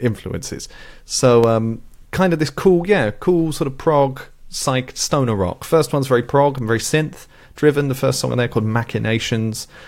influences. So, um, kind of this cool, yeah, cool sort of prog psych stoner rock. First one's very prog and very synth driven. The first song on there called Machinations,